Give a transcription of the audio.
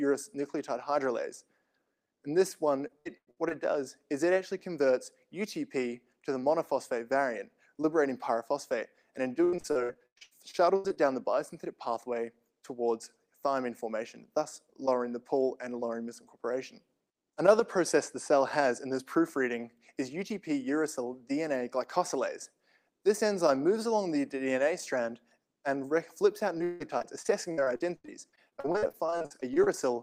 nucleotide hydrolase. And this one, it, what it does is it actually converts UTP to the monophosphate variant, liberating pyrophosphate, and in doing so, sh shuttles it down the biosynthetic pathway towards thymine formation, thus lowering the pull and lowering misincorporation. Another process the cell has in this proofreading is UTP uracil DNA glycosylase. This enzyme moves along the DNA strand and flips out nucleotides, assessing their identities, and when it finds a uracil,